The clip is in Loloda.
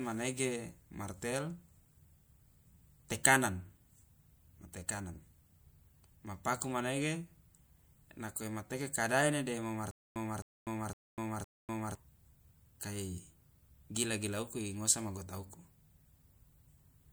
manege martel tekanan ma tekanan ma paku manege nako imateke kadaene dema mamartel kai gila gila uku ingosama gota uku